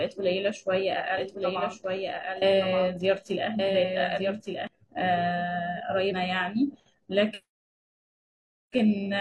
بقت قليله شويه اقل طبعا آه زيارتي لاهلي بقت اقل آه قرايبنا يعني لكن